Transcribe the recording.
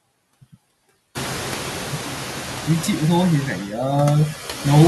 thế chịu thôi thì phải ờ, nấu